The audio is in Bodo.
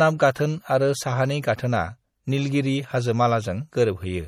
सोनाब गाथोन आरो साहानि गाथोनआ नीलगिरि हाजोमालाजों गोरोबहैयो।